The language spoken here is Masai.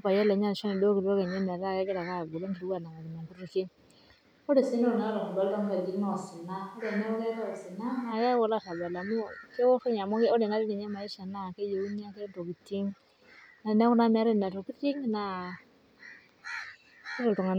payian lenye ashu enaduo kitok enye meeta kengirae ake agoro anangakino nkutukie, ore si entoki nayau ilarambali na osina, ore niaku ketae osina ore teniaku ketae osina ,na keyau olarambal amu ore na maisha na keyieuni ake ntokitin, na eniaku na metae inokitin na kiara iltungana